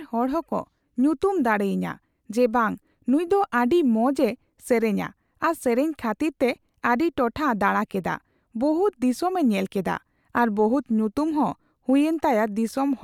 ᱦᱚᱲ ᱦᱚᱸᱠᱚ ᱧᱩᱛᱩᱢ ᱫᱟᱲᱮᱣᱧᱟᱹ ᱡᱮ ᱵᱟᱝ ᱱᱩᱭ ᱫᱚ ᱟᱰᱤ ᱢᱚᱸᱡᱽ ᱮ ᱥᱮᱨᱮᱧᱟ ᱟᱨ ᱥᱮᱨᱮᱧ ᱠᱷᱟᱛᱤᱨ ᱛᱮ ᱟᱰᱤ ᱴᱚᱴᱷᱟ ᱫᱟᱲᱟ ᱠᱮᱫᱟ, ᱵᱚᱦᱩᱛ ᱫᱤᱥᱚᱢᱮ ᱧᱮᱞ ᱠᱮᱫᱟ ᱟᱨ ᱵᱚᱦᱩᱛ ᱧᱩᱛᱩᱢ ᱦᱚᱸ ᱦᱩᱭ ᱮᱱ ᱛᱟᱭᱟ ᱫᱤᱥᱚᱢ